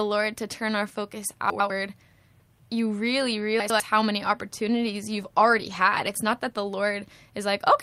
Lord to turn our focus outward, you really realize how many opportunities you've already had. It's not that the Lord is like, okay,